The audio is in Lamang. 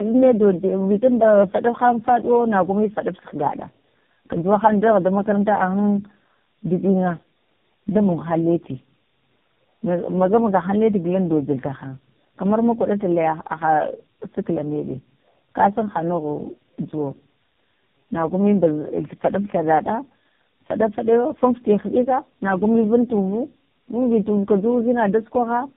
inəena doɗi vita ba fadə han faɗuwo nago mə faɗaŋ hagaɗa, kajuwahanŋ jaha dom makaranta əehaŋ dəɗənya damago haŋ lafə magamagahan lati ghulaŋə dojul tahŋ kamar makwəɗa talaya haha sikala məɗə to nago mə fadu glaɗaɗa, fada-faɗəyo, funfutə həɗəka go mə vutu-uvu, vun vuə to uvu ka juwə ushinaɗa suko ha